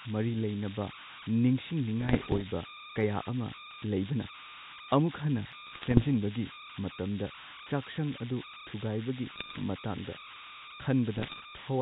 ꯃꯔꯤ ꯂꯩꯅꯕ ꯅꯤꯡꯁꯤꯡꯅꯤꯡꯉꯥꯏ ꯑꯣꯏꯕ ꯀꯌꯥ ꯑꯃ ꯂꯩꯕꯅ, ꯑꯃꯨꯛ ꯍꯟꯅ ꯁꯦꯝꯖꯤꯟꯕꯒꯤ ꯃꯇꯝꯗ ꯆꯥꯛꯁꯪ ꯑꯗꯨ ꯊꯨꯒꯥꯏꯕꯒꯤ ꯃꯇꯥꯡꯗ ꯈꯟꯕꯗ ꯊꯋꯥꯏ